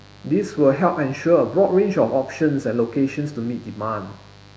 this will help ensure a broad range of options and locations to meet demand